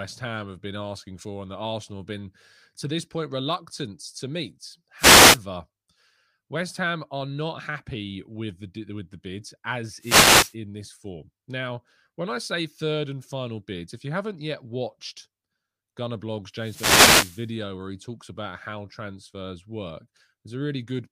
West Ham, have been asking for, and that Arsenal have been to this point reluctant to meet. However, West Ham are not happy with the with the bids as it is in this form. Now, when I say third and final bids, if you haven't yet watched Gunnerblog's James McNicholas's video where he talks about how transfers work, there's a really good